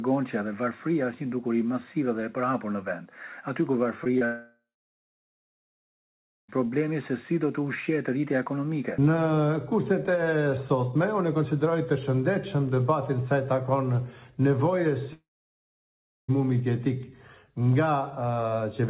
tregon që edhe varfëria është një dukuri masive dhe e përhapur në vend. Aty ku varfëria problemi se si do të ushqehet rritja ekonomike. Në kurset e sotme unë konsideroj të shëndetshëm debatin sa i takon nevojës së minimumit jetik nga